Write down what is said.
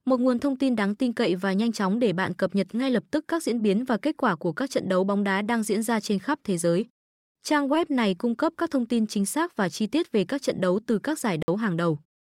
một nguồn thông tin đáng tin cậy và nhanh chóng để bạn cập nhật ngay lập tức các diễn biến và kết quả của các trận đấu bóng đá đang diễn ra trên khắp thế giới. Trang web này cung cấp các thông tin chính xác và chi tiết về các trận đấu từ các giải đấu hàng đầu,